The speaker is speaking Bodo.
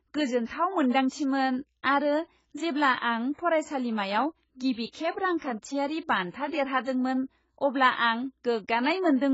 गोजोन्थाव मोन्दांथिमोन आरो जेब्ला आं फरायसालिमायाव गिबिखेब रांखान्थियारि बान्था देरहादोंमोन, अब्ला आं गोग्गानाय